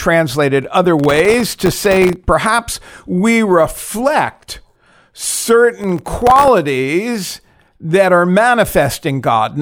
translate it other ways to say perhaps we reflect certain qualities that are manifest in God,